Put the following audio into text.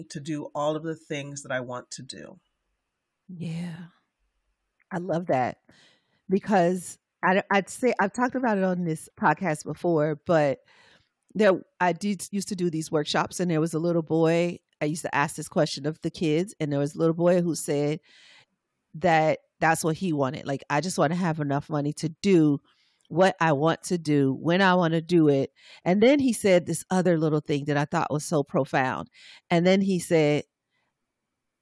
to do all of the things that I want to do. Yeah, I love that because I, I'd say I've talked about it on this podcast before, but there I did used to do these workshops, and there was a little boy I used to ask this question of the kids, and there was a little boy who said that that's what he wanted. Like, I just want to have enough money to do what I want to do, when I want to do it. And then he said this other little thing that I thought was so profound. And then he said,